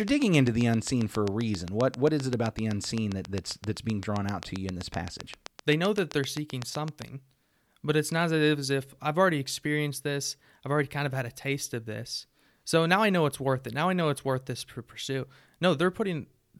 you're digging into the unseen for a reason. What what is it about the unseen that, that's that's being drawn out to you in this passage? They know that they're seeking something, but it's not as if I've already experienced this. I've already kind of had a taste of this. So now I know it's worth it. Now I know it's worth this to pursue. No, they're putting